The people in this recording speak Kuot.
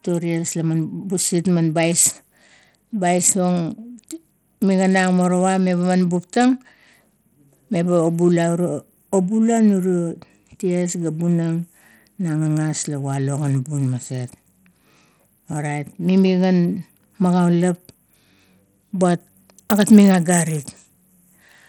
ties la busit man bais o migana ang morowa, me baman buptang leba o bulai, obulun urio ties ga bunang na gagas la walo gan bun maset orait mimi gan magoulap, buat gagat ming agarit,